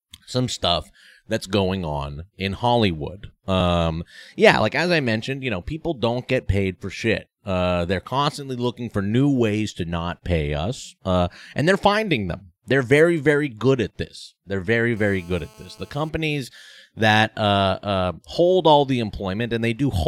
some stuff that's going on in Hollywood. Um, yeah, like as I mentioned, you know, people don't get paid for shit. Uh, they're constantly looking for new ways to not pay us, uh, and they're finding them. They're very, very good at this. They're very, very good at this. The companies that uh, uh hold all the employment, and they do